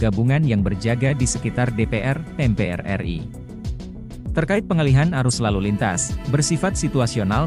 gabungan yang berjaga di sekitar DPR, MPR RI. Terkait pengalihan arus lalu lintas, bersifat situasional